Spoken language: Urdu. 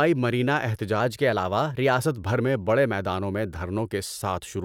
مرینا احتجاج کے علاوہ ریاست بھر میں بڑے میدانوں میں دھرنوں کے ساتھ شروع